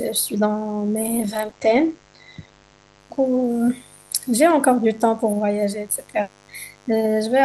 je suis dans mes vingtaines, du coup, euh, j'ai encore du temps pour voyager, etc. Euh, je vais